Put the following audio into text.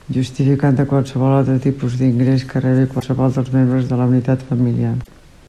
Justificant de qualsevol altre tipus d'ingrés que rebi qualsevol dels membres de la unitat familiar.